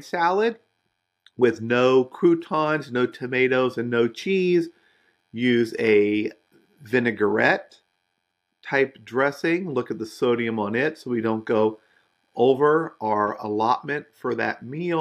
salad with no croutons, no tomatoes, and no cheese. Use a vinaigrette type dressing. Look at the sodium on it so we don't go over our allotment for that meal.